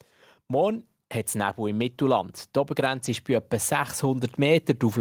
Morgen hat es Nebel im Mittelland. Die Obergrenze ist bei etwa 600 Metern, die